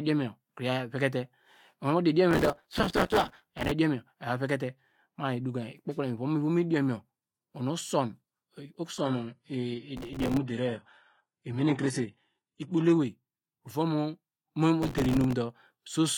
idiom you eyevekete ma mu dokumu ikpe kpelem ivom ivom idiom ubow nu owom idiom mu derayio kre se ohor mu der inumdu so